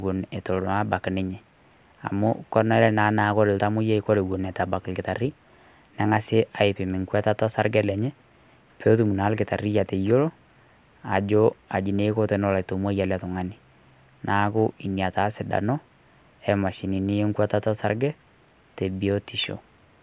ewuen naa atobaki ninye , amu kenere naa ore iltamoyiai ewuen etuu ebaki lkitaari neeng'asi aipiim nkuatata e sarge lenye pee otuum naa lkitari ateiyeloo ajo ajii na eikoo aitomoi ele ltung'ani. Naaku enia naa sidao emashini enkuata osarge te biotisho.